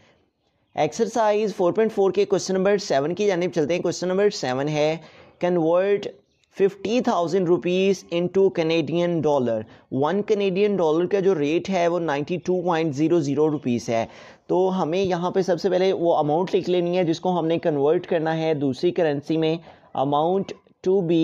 exercise 4.4 के question number seven की जानब चलते हैं क्वेश्चन नंबर सेवन है convert fifty thousand rupees into Canadian dollar one Canadian dollar का जो रेट है वो ninety two point zero zero rupees है तो हमें यहाँ पे सबसे पहले वो अमाउंट लिख लेनी है जिसको हमने कन्वर्ट करना है दूसरी करेंसी में अमाउंट टू बी